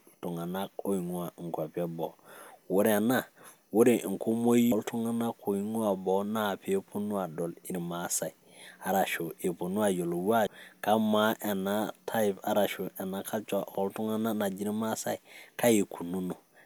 iltung'anak oing'ua inkuapi e boo. Ore ena ore enkumoi oltung'anak oing'ua boo naa peeponu aadol irmasai arashu eponu aayolou aajo kamaa ena type arashu ena kanja oltung'anak naji irmaasai kai ikununo,